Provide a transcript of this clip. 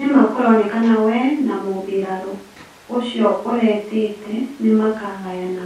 Nĩmaa kũronekana wee na mũmbiraru ũcio ũritaĩte nĩmakagayana